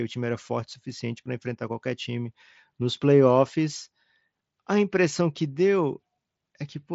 o time era forte o suficiente para enfrentar qualquer time nos playoffs. A impressão que deu é que,